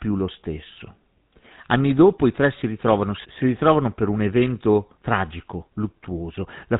più lo stesso. Anni dopo i tre si ritrovano, si ritrovano per un evento tragico, luttuoso. La